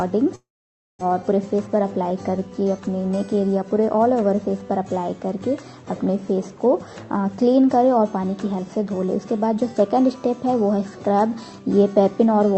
according और पूरे face पर अप्लाई करके अपने नेक एरिया पूरे ऑल ओवर फेस पर अप्लाई करके अपने फेस को क्लीन करें और पानी की हेल्प से धो लें उसके बाद जो सेकंड स्टेप है वो है स्क्रब ये पेपिन और